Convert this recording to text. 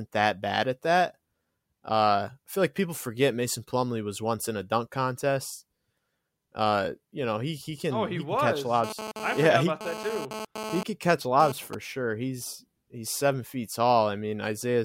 that bad at that. Uh, I feel like people forget Mason Plumlee was once in a dunk contest. Uh, you know, he he can, oh, he, he can catch lobs. I forgot yeah, he, about that too. He could catch lobs for sure. He's he's seven feet tall. I mean, Isaiah's